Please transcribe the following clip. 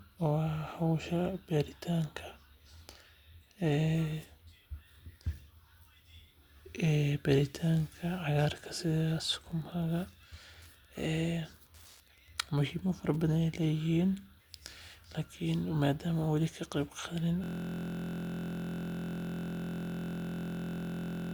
waa howsha beeritanka cagaarka sida sukumaga muhimad fara badan ayeey leeyihiin lakin madama aan weli ka qeyb qadanin